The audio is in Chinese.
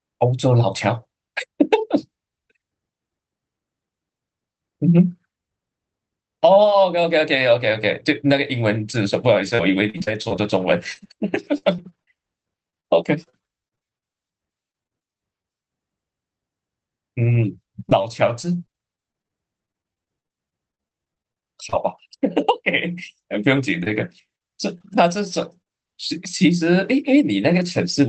欧洲老桥。嗯哼。哦，OK，OK，OK，OK，OK，对，那个英文字说不好意思，我以为你在说这中文。OK，嗯，老乔治，好吧 ，OK，哎不用紧这个，这他这种其其实，诶，因为你那个城市